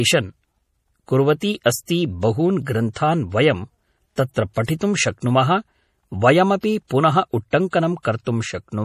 कुर्वती अस्ति बहून् ग्रन्थान् वयं तत्र पठितुं शक्नुमः वयमपि पुनः उट्टङ्कनं कर्तुम् शक्नुमः